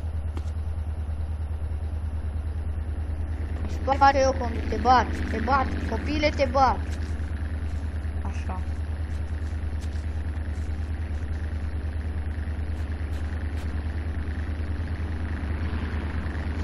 Spar deci că eu conduc, te bat, te bat, copile te bat. Așa.